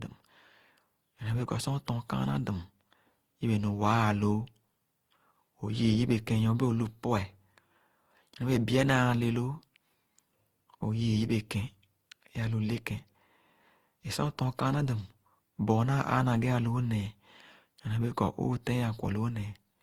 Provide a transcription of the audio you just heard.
dum, nyorne bee kor sor ō ton kāānà dum, yibe nu wāā lōō. O yii yibe kèn nyor-bee ōlu puch. Nyor-bee bi-e naa āle lōō. Ō yii yibe kèn, é alu lekén. É sor ō ton kāānà dum, bor naa āā loo nēē nyorne bee kor ōō tēēn akwɔ lōō nēē;